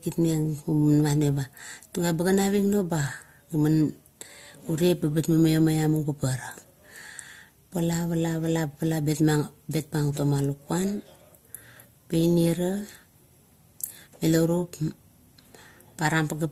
kit kilmeng, gaman eba, gan ure, bat mumaiong mialang paparak. Pala, pala bet pang toma lukuan tiara, paihia melourup, param pajeap